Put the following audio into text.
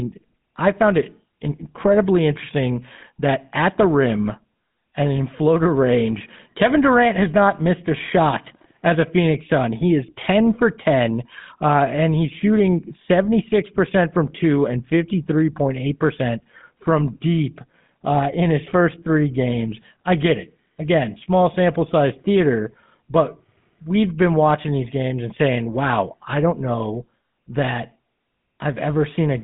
I found it incredibly interesting that at the rim and in floater range, Kevin Durant has not missed a shot as a Phoenix Sun. He is 10 for 10, uh, and he's shooting 76% from two and 53.8% from deep uh, in his first three games. I get it again, small sample size theater, but we've been watching these games and saying, wow, I don't know that I've ever seen a